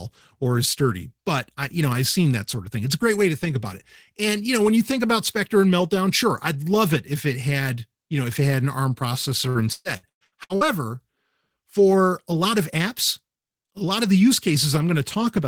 or as sturdy, but I, you know, I've seen that sort of thing. It's a great way to think about it. And, you know, when you think about Spectre and Meltdown, sure, I'd love it if it had, you know, if it had an ARM processor instead. However, for a lot of apps, a lot of the use cases I'm going to talk